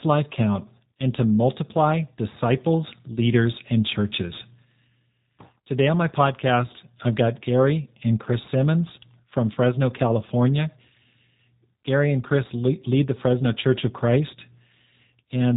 life count, and to multiply disciples, leaders, and churches. Today on my podcast, I've got Gary and Chris Simmons from Fresno, California. Gary and Chris lead the Fresno Church of Christ, and